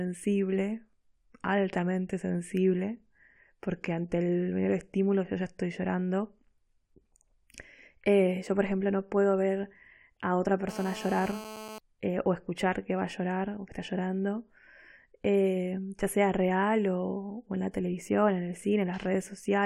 sensible, altamente sensible, porque ante el menor estímulo yo ya estoy llorando eh, yo, por ejemplo, no puedo ver a otra persona llorar eh, o escuchar que va a llorar o que está llorando, eh, ya sea real o, en la televisión, en el cine, en las redes